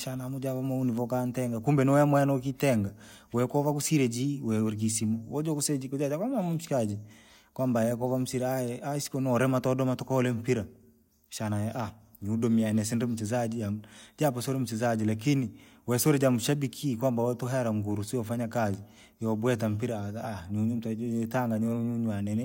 muja womuhuni vokantenga kumbe noyo mwene kukitenga, wekokaa wekovakosirejii wewe uriki simu. ujeukusije jikuja ja kama mshikeji, kwamba yeye komsire aye aya isiko norima todomaa tukauli mpira, shana yeye aah nyunyu dami nini simchezaji amuna, japo sinimchezaji lakini, wesiurijaa mshabiki kwamba utuhere uhuru sitofanya kazi. Yabweta mpira nyunu tangaa nyu- nnyunyu